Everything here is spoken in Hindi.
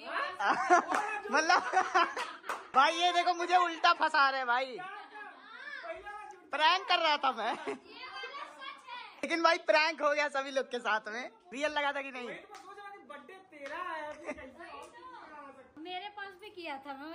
मतलब भाई ये देखो मुझे उल्टा फंसा रहे भाई प्रैंक कर रहा था मैं लेकिन भाई प्रैंक हो गया सभी लोग के साथ में रियल लगा था कि नहीं बर्थडे तेरा तो। मेरे पास भी किया था मैं